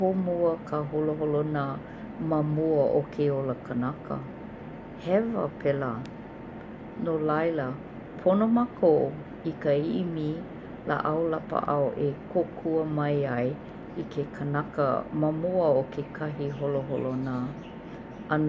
mua ka holoholonā ma mua o ke ola kanaka. Hewa pēlā! No laila, pono mākou i ka imi laʻau lapaʻau e kōkua mai ai i ke kanaka ma mua o kekahi holoholonā. ʻAno